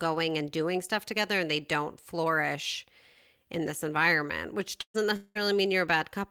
outgoing and doing stuff together and they don't flourish in this environment, which doesn't necessarily mean you're a bad